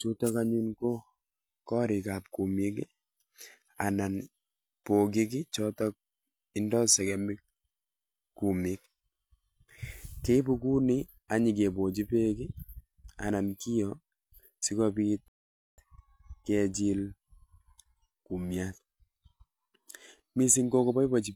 Chutok anyun ko korikab kumik, anan bogik chotok indoi segemik kumik. Keibu kumik ak nyikebochi bek anan kio sikobit kichil kumyat. Mising ko kobobochi